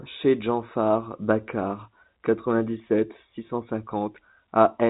cHE DJANFAR BACAR, quatre-vingt-dix-sept, six cent cinquante à